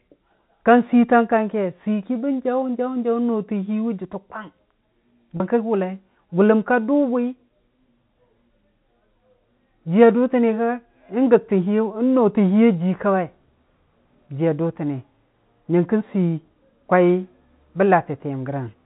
kang Siitang kangke sii ki bən jav jav jav notən hiiwʊ jʊttə kwang, bərkə wʊllai, gʊlləm ka dʊ bwi, jiiya dʊtəni ha n'gəktən, n'notən hiiya jii Kawai jiiya dʊtəni, nyəngkən sii kwaibə latətiyəm gərəng